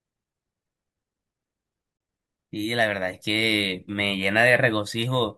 Y la verdad es que me llena de regocijo